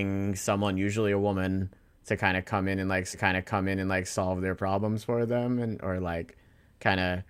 someone usually a woman to kind of come in and like solve their problems for them and or like kind of